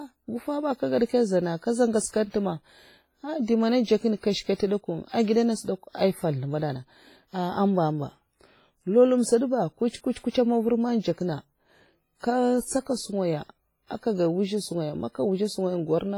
gufwu ba kagd dè kw zanna nkè za nkèts nan ntè ma ndè man ndjèkèna nkwaskèt ndwa nkènn agida nas ndèkwa ai fwan mzlènbad na ai amba amba nlownlum sata ba nkwuts nkwuts mvar man ndjèkna'a nkè tsaka'sungaya a nka ga mwuza sungaya maka mwuza sungaya n gwarna